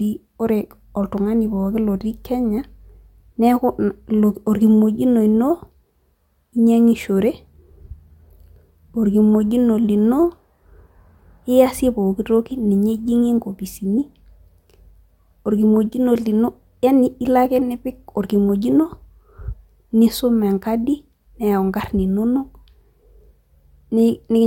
ore oltung'ani pooki otii Kenya neeku orkimojino lino inyiang'ishore, orkimojino lino iyasie pooki toki entoki. Ilo ake nipik orkimojino lino nisum enkadi neyaau nkarn inono